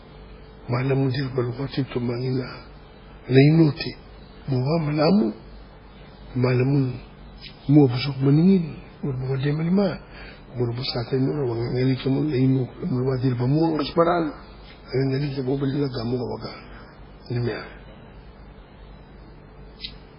Malamun diraba lukautim tumangin ana ino te. Moxawa malamu malamun imu a wisok mo ningin mura ba wade manima muraba statim imu rawa ngengelik lamun ana inom mo diraba mu ngas maran a ngengelik taba wanda baling ure xa wanga